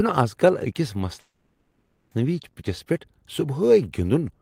چُھنہٕ ازکل أکِس مصنوعی پِچس پیٹھ صبحٲیے